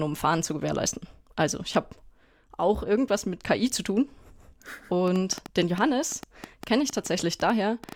Fahren zu gewährleisten. Also ich habe auch irgendwas mit KI zu tun. Und den Johannes kenne ich tatsächlich daher,